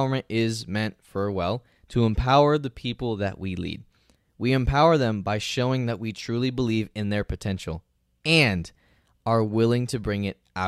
is meant for, well, to empower the people that we lead. We empower them by showing that we truly believe in their potential and are willing to bring it out